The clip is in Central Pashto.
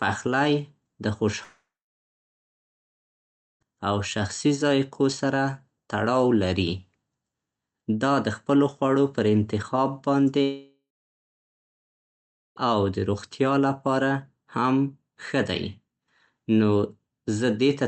پخلی د خوشحالۍ، او شخصي ذايقو سره تړاو لري. دا د خپلو خوړو پر انتخاب باندې او د روغتیا لپاره هم ښه دی. نو زه دې ته